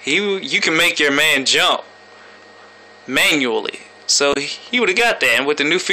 he you can make your man jump manually. So he would have got that. And with the new